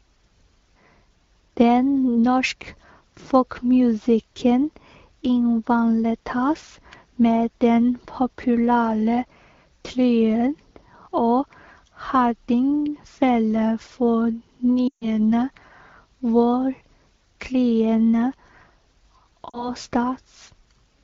Den norske folkemusikken ivaretas med den populære trioen og hardingfelefornyerne Valkyrien Allstars.